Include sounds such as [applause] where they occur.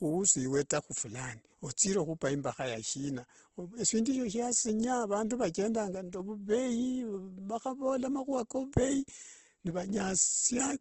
lilahuhusu ewe ta hufulani othire hupa imbabe ya shina [hesitation] eshindu esho shiasinya okhuvola mahua kavuvei nivanyasia